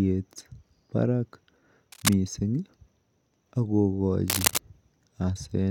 alyet barak mising akokochi asenet